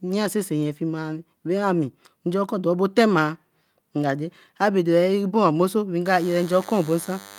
Nyea sisi nye fimarie, ami nja okun tema nka dei abe dere ngi bo moso nga eyeh nja okun bo san